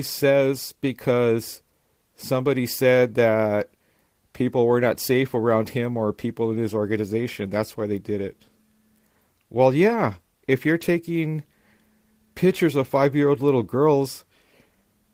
says because somebody said that people were not safe around him or people in his organization. That's why they did it. Well, yeah, if you're taking pictures of five year old little girls